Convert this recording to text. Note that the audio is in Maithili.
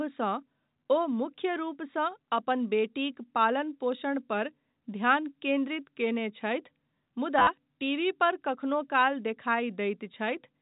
ओ मुख्य रूपसँ अपन बेटीक पालन पोषण पर ध्यान केन्द्रित कयने छथि, मुदा टीवी पर कखनो काल देखाइ दैत छथि